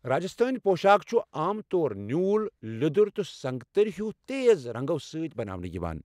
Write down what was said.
راجستھٲنۍ پۄشاكھ چھ عام طور نیوٗل، لیٛوٚدر تہٕ سنگتٔرۍ ہیُو تیز رنٛگو سۭتۍ بناونہٕ یوان